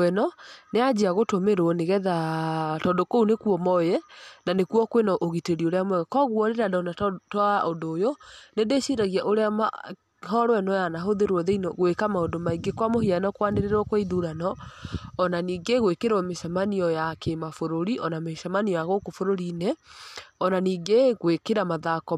ĩno, nĩ yanjia gũtũmĩrwo nĩgetha tondũ kũu nĩ kuo moĩ, na nĩ kuo kwĩna ũgitĩri ũrĩa mwega. Koguo rĩrĩa ndona ta ũndũ ũyũ, nĩ ndĩciragia ũrĩa horo ĩno yanahũthĩrwo thĩiniĩ gwĩka maũndũ maingĩ. Kwa mũhiano kũanĩrĩrwo kwa ithurano, ona ningĩ gwĩkĩrwo mĩcemanio ya kĩmabũrũri, ona mĩcemanio ya gũkũ bũrũri-inĩ, ona ningĩ gwĩkĩra mathako